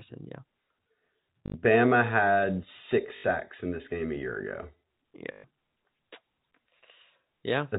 Anderson, yeah. Bama had six sacks in this game a year ago. Yeah. Yeah, that's